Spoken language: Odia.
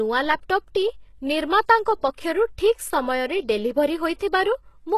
ନୂଆ ଲାପ୍‌ଟପ୍‌ଟି ନିର୍ମାତାଙ୍କ ପକ୍ଷରୁ ଠିକ୍ ସମୟରେ ଡେଲିଭରୀ ହୋଇଥିବାରୁ